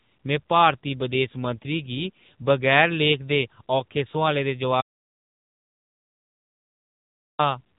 में भारती बदेस मंत्री दी बगैर लेख दे औखे सोआलें दे जवाब हा!